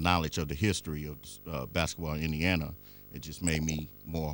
knowledge of the history of uh, basketball in Indiana, it just made me more